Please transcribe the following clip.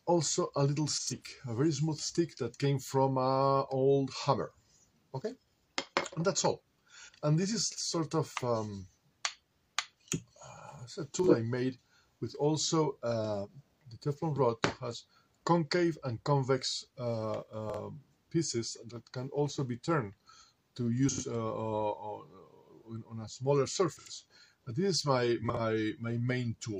also a little stick, a very smooth stick that came from an old hammer. Okay? And that's all and this is sort of um, uh, it's a tool I made with also uh, the Teflon rod has concave and convex uh, um, pieces that can also be turned to use uh, uh, on, on, a smaller surface. But this is my my my main tool.